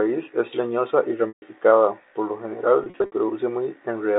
raíz es leñosa y ramificada, por lo general se produce muy enredada.